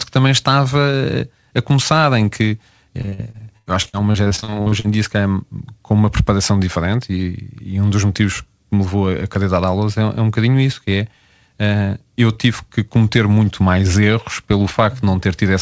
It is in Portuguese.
que também estava eh, a começar, em que é, eu acho que há uma geração hoje em dia que é com uma preparação diferente, e, e um dos motivos que me levou a querer dar aulas é, é um bocadinho isso, que é uh, eu tive que cometer muito mais erros pelo facto de não ter tido essa